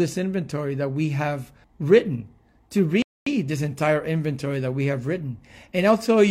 this inventory that we have written, to read this entire inventory that we have written. And I'll tell